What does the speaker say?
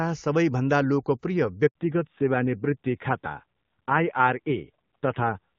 सबैभन्दा लोकप्रिय व्यक्तिगत सेवानिवृत्ति खाता आइआरए तथा